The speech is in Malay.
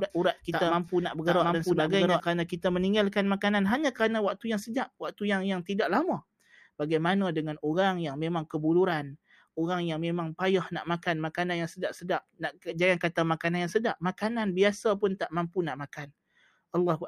kita tak mampu nak bergerak dan sebagainya kerana kita meninggalkan makanan hanya kerana waktu yang sejak, waktu yang yang tidak lama. Bagaimana dengan orang yang memang kebuluran, orang yang memang payah nak makan makanan yang sedap-sedap, nak jangan kata makanan yang sedap, makanan biasa pun tak mampu nak makan. Allahu